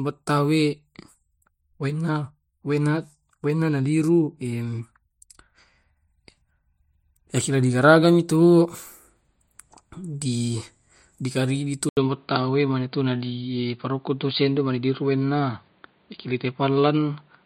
bettawe. waena waena waena naliru adigaragami tu di garigi tu daung tawe tu nariarenna